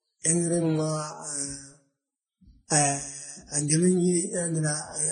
he ngi riŋ mo, a gtili,